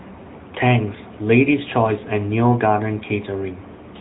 Tangs Lady's Choice and Neo Garden Catering